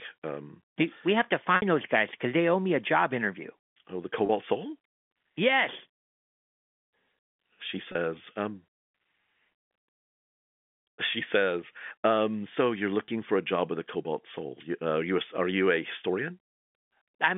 Um, we have to find those guys because they owe me a job interview. Oh, the Cobalt Soul? Yes. She says, um, she says, um, so you're looking for a job with the Cobalt Soul. You, uh, you a, are you a historian? I'm